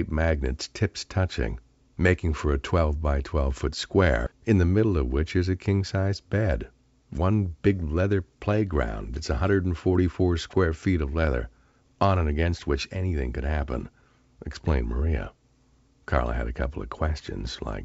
magnets, tips touching, making for a 12 by 12 foot square, in the middle of which is a king sized bed. One big leather playground. It's 144 square feet of leather on and against which anything could happen, explained Maria. Carla had a couple of questions, like,